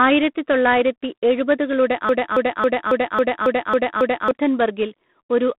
ആയിരത്തിതൊള്ളായിരത്തിഎഴുപതുകളുടെ ഗോഥെൻബർഗിൽ ഒരു